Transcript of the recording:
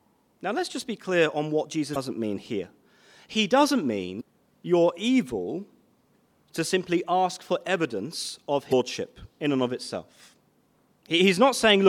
Now, let's just be clear on what Jesus doesn't mean here. He doesn't mean you're evil to simply ask for evidence of lordship in and of itself. He's not saying,